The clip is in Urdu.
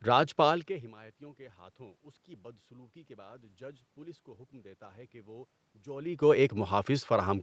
راجپال کے حمایتیوں کے ہاتھوں اس کی بدسلوکی کے بعد جج پولیس کو حکم دیتا ہے کہ وہ جولی کو ایک محافظ فراہم